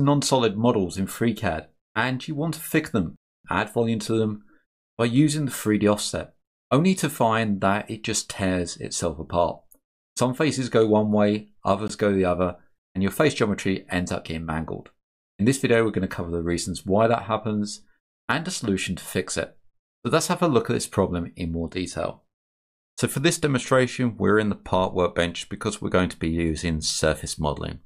non-solid models in FreeCAD and you want to fix them, add volume to them by using the 3D offset, only to find that it just tears itself apart. Some faces go one way, others go the other, and your face geometry ends up getting mangled. In this video, we're going to cover the reasons why that happens and a solution to fix it. So let's have a look at this problem in more detail. So for this demonstration, we're in the part workbench because we're going to be using surface modeling.